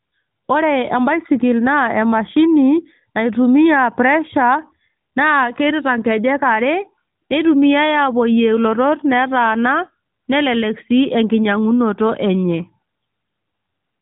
Ore embaisikil naa emashini naitumia pressure naa keeta nkejek are nitumiay apoyie lototot neetaana ,nelelek sii enkinyiangunt enye.